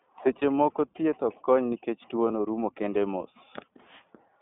Seche moko ,thieth ok kony ni kech tuo no rumo kende mos.